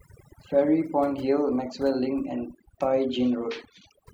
Fairy Point Hill Maxwell LINK and Tai Gin Road